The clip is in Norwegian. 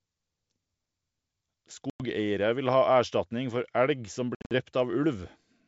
Skogeiere vil ha erstatning for elg som blir drept av ulv.